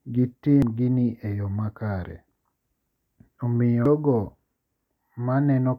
gitim gini eyo makare. Omiyo jogo ma aneno